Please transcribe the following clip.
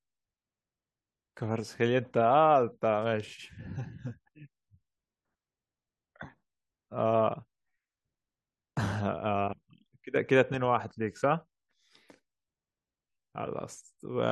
كفارسخيليا انت اه انت ماشي اه كده كده اتنين واحد ليك صح؟ خلاص و...